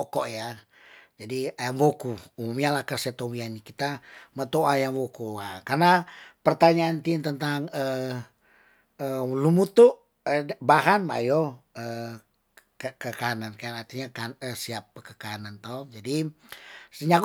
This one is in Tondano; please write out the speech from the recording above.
koko' ya, jadi ayam woku omiya laker se tou wiyanikita ma tou ayam woku, karena pertanyaan tin tentang lumutu bahan bayo, ke kanan kan artinya kan sia ke kanan toh, jadi si nyaku